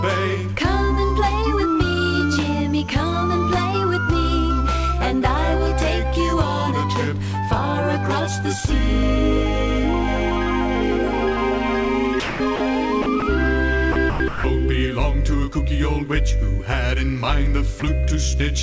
bay. Come and play with me, Jimmy, come and play with me. And I will take you on a trip far across the sea. kooky old witch who had in mind the flute to snitch.